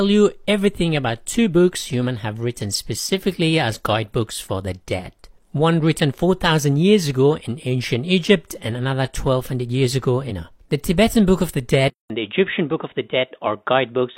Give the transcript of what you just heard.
you everything about two books humans have written specifically as guidebooks for the dead. One written 4,000 years ago in ancient Egypt and another 1,200 years ago China. The Tibetan Book of the Dead and the Egyptian Book of the Dead are guidebooks